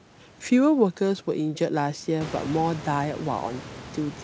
fewer workers were injured last year but more died while on duty